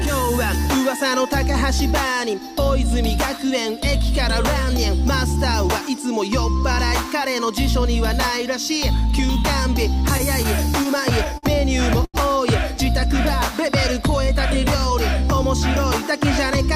日は噂の高橋バーニン大泉学園駅からランニンマスターはいつも酔っ払い彼の辞書にはないらしい休館日早いうまいメニューも多い自宅バーレベル超えたて料理面白いだけじゃね